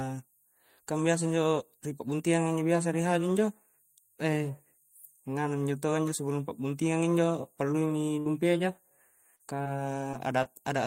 kang biasa injo ri pa'buntingang a inni biasa ri haju injo nganu minjo tau a injo sebelung pa'buntingang a injo a'pallui mi dumpi eja ka adat-ada'a